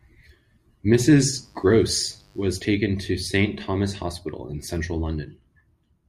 Mrs Groce was taken to Saint Thomas' Hospital in central London.